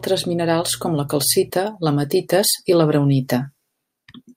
altres minerals com la calcita, l'hematites i la braunita.